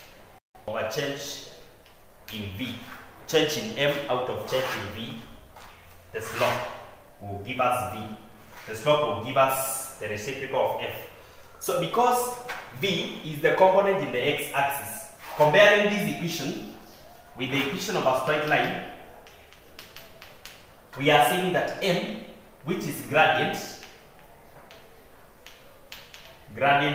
over change in V. Change in M out of change in V, the slope will give us V. The slope will give us the reciprocal of f. So because v is the component in the x-axis, comparing this equation with the equation of a straight line, we are saying that m, which is gradient, gradient